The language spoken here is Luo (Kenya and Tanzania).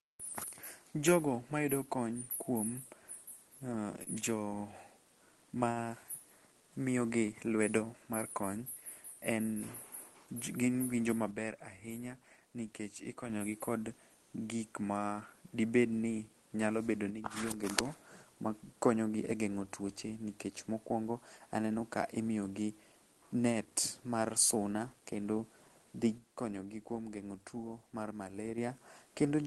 Jogo mayudo kony kuom joma miyogi luedo mar kony giwinjo maber ahinya, nikech ikonyogi kod gik ma dibed ni nyalo bedo ni giongego makonyogi e geng'o twoche nikech mokwongo aneno ka imiyogi net mar suna kendo dhi konyogi kuom geng'o tuo mar malaria. Kendo